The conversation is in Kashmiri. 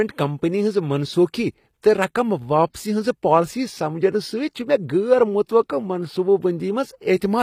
کمپنی ہنٛز منسوخی تہٕ رقم واپسی ہنٛزٕ پالیسیہٕ سمجنہٕ سۭتۍ چھ مےٚ غٲر متوقع منصوبہٕ بٔنٛدی منٛز اعتماد